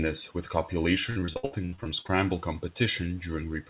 with copulation resulting from scramble competition during